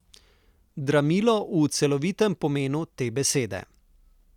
Dramilo v celovitem pomenu te besede.